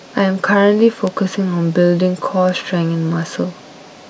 I am currently focusing on building core strength and muscle